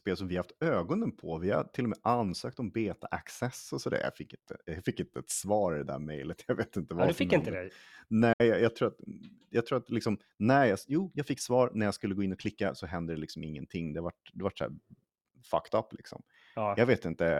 spel som vi har haft ögonen på. Vi har till och med ansökt om beta access och sådär. Jag, fick inte, jag fick inte ett svar i det där mejlet. Jag vet inte vad ja, du fick inte det? Nej, jag, jag, tror att, jag tror att liksom, när jag, jo, jag fick svar. När jag skulle gå in och klicka så hände det liksom ingenting. Det var, det var så här fucked up liksom. Ja. Jag vet inte.